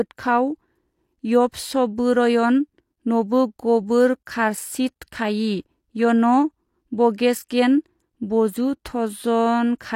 यबसबोरयन नबोगबोरखारचीथखायि यन' बगेसगेन बजुथजनखायिखा।